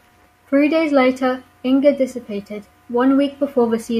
Three days later, Inga dissipated, one week before the